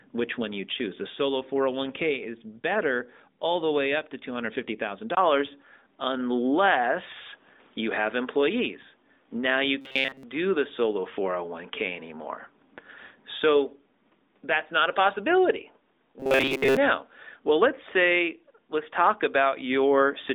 which one you choose. The solo 401k is better all the way up to $250,000 unless you have employees. Now you can't do the solo 401k anymore. So that's not a possibility. What do you do now? Well, let's say let's talk about your